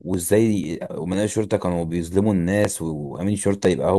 وازاي أمناء الشرطة كانوا بيظلموا الناس و- وأمين الشرطة يبقى